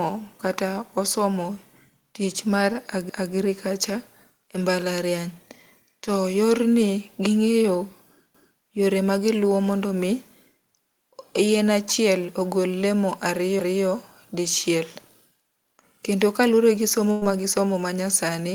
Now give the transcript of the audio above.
kata osomo tich mar agriculture e mbalariany. To yorni, gingéyo yore magiluwo mondo omi, yien achiel ogol lemo ariyo dichiel. Kendo ka luwore gi somo ma gisomo ma nya sani